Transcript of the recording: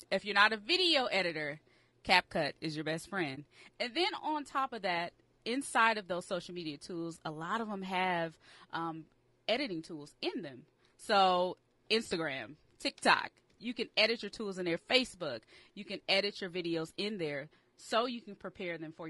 If you're not a video editor, CapCut is your best friend. And then on top of that, inside of those social media tools, a lot of them have um, editing tools in them. So, Instagram, TikTok, you can edit your tools in there, Facebook, you can edit your videos in there so you can prepare them for